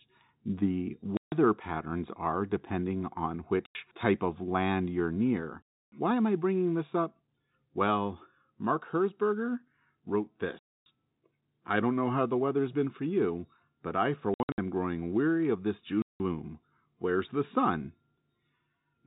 the weather patterns are depending on which type of land you're near. Why am I bringing this up? Well, Mark Herzberger wrote this. I don't know how the weather's been for you, but I, for one, am growing weary of this June gloom. Where's the sun?